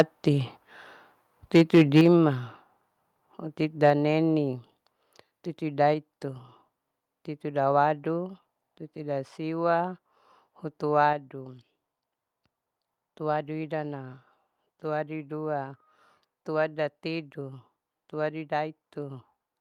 huteituidima. huteitudaneni. huteitu idaitu. huteitudawadu. huteituidasiwa. hutuwadu. Hutuwaduidana. hutuwadudua. hutuwadudatidu, hutuwaduidaitu.